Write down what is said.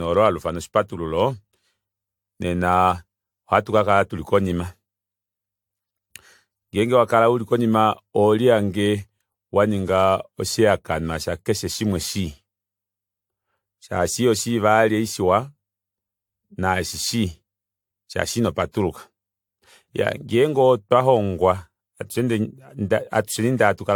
olo hali ufanwa oshipatululo nena ohatu kakala tuli konima ngenge owakala uli konima oholihange waninga oshihakanwa shakeshe shimwe shii shaashi ihoshiiva vali eshi shiwa naashi shii shaashi inopatuluka ngenge otwa hongwa atushei ndee hatukala